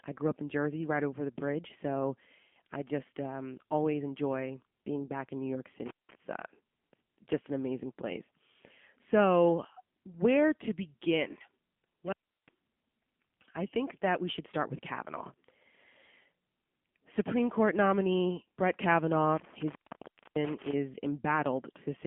I grew up in Jersey right over the bridge. So I just um, always enjoy being back in New York City. It's, uh, just an amazing place. So, where to begin? I think that we should start with Kavanaugh. Supreme Court nominee Brett Kavanaugh, is embattled to say